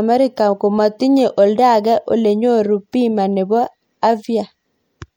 amerika komotiche olda age ole nyoru bima nebo abya